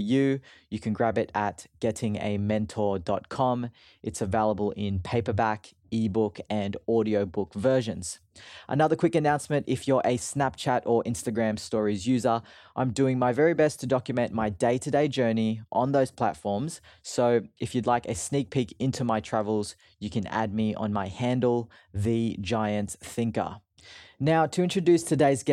you. You can grab it at gettingamentor.com. It's available in paperback, ebook, and audiobook versions. Another quick announcement if you're a Snapchat or Instagram stories user, I'm doing my very best to document my day to day journey on those platforms. So if you'd like a sneak peek into my travels, you can add me on my handle, The Giant Thinker. Now, to introduce today's